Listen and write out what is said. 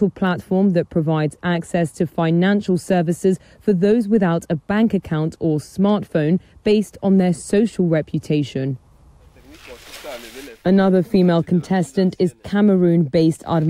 platform that provides access to financial services for those without a bank account or smartphone based on their social reputation. Another female contestant is Cameroon based Armel